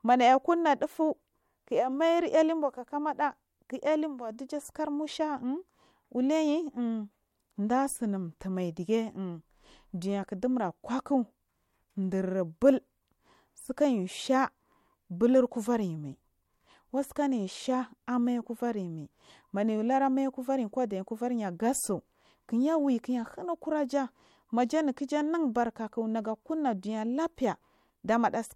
Ma ndakuna dufun kina mairalin boa kaka amaɗa libour dija tsara musha datsiniim tumaitki duniya nki dumura kwa kk bul saki diya sha buluvaryimai sasikanayis ha amaya a kuvaryimai maniyulur amaya kuvaryi ko adaya kuvanyi aga tsu kiya wu’u kiya lina kuraja maja mu di yu nan barkaku naga kuna duniya labfeyi dama